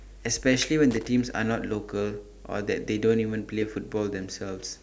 especially when the teams are not local or that they don't even play football themselves